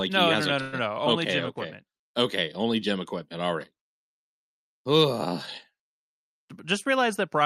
Like no, he has no, no, no, no, only okay, gym okay. equipment. Okay, only gym equipment. All right. Ugh. Just realize that Brock